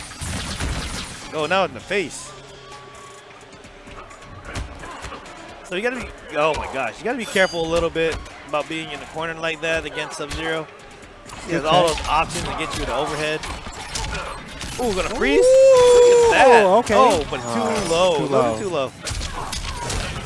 Oh, now in the face. So you gotta be, oh my gosh, you gotta be careful a little bit about being in the corner like that against Sub-Zero. He has all those options to get you to overhead. Ooh, gonna freeze. Oh, okay. Oh, but too uh, low. Too low. Too low.